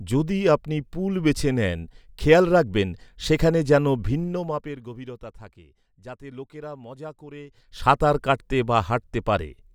যদি আপনি পুল বেছে নেন, খেয়াল রাখবেন সেখানে যেন ভিন্ন মাপের গভীরতা থাকে, যাতে লোকেরা মজা ক’রে সাঁতার কাটতে বা হাঁটতে পারে।